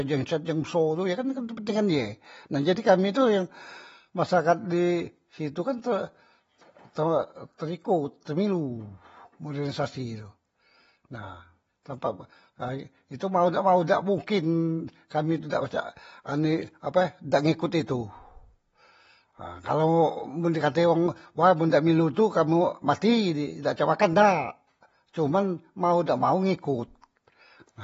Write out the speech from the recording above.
jenset yang beso tu ye kan tuk kepentingan ye, nah jadi kami tu yang masyarakat di situ kan jadi ter terikot termilu moderen sasi tu, nah tanp itu mau dak mau dak mungkin kami tu dak pacak anu ape dak ngikut itu, nah kalu man di kate wong wa dak milu tu kamu mati di dak cak makan dak, cuma. mau ga mau ngikut,